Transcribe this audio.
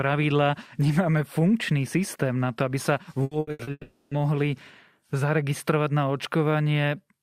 pravidla, nemáme funkčný systém na to, aby sa vôbec mohli zaregistrovať na očkovanie.